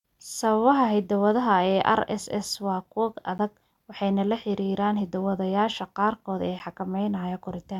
Sababaha hidaha ee RSS waa kuwo adag waxayna la xiriiraan hiddo-sideyaasha qaarkood ee xakameynaya koritaanka.